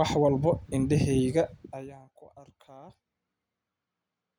Wax walba indhahayga ayaan ku arkaa.